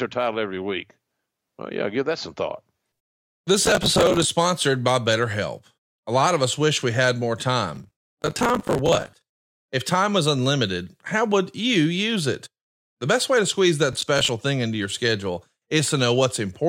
their title every week? Well, yeah, give that some thought. This episode is sponsored by BetterHelp. A lot of us wish we had more time, but time for what? If time was unlimited, how would you use it? The best way to squeeze that special thing into your schedule is to know what's important